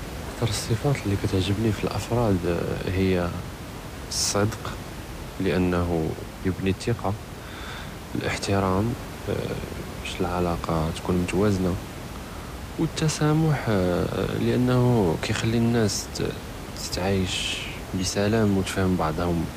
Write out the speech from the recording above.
כּתאר אלסיפאת אללי קאתעجبני פלאفراد היא, אלסדק לאןּו יבני אלתסקה, אלאחترام בּש אלעלקה tkun מתואזנה, ואלתסאמח לאןּו קייקלי אלנאס תתעיאש בּסלאם ותפם בעד'הם.